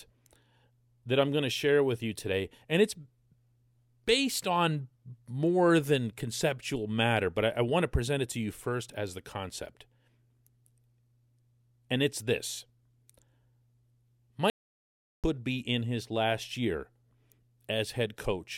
that I'm going to share with you today, and it's based on more than conceptual matter, but I, I want to present it to you first as the concept. And it's this Mike could be in his last year as head coach